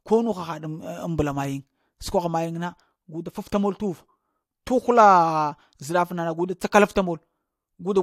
ko nu ha haɗ ŋ mbəla mayiŋ səkwagha mayiŋ na gu da faf ta mol t'vo toghla zə ɗaf məna na gu da kəlaf ta mol guda